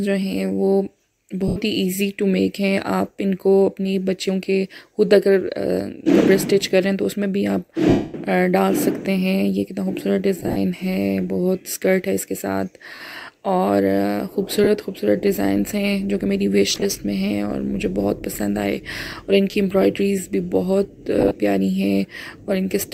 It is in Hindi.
जो हैं वो बहुत ही इजी टू मेक हैं आप इनको अपनी बच्चियों के खुद अगर कपड़े स्टिच करें तो उसमें भी आप डाल सकते हैं ये कितना खूबसूरत डिज़ाइन है बहुत स्कर्ट है इसके साथ और ख़ूबसूरत ख़ूबसूरत डिज़ाइंस हैं जो कि मेरी विश लिस्ट में हैं और मुझे बहुत पसंद आए और इनकी एम्ब्रॉयड्रीज़ भी बहुत प्यारी हैं और इनके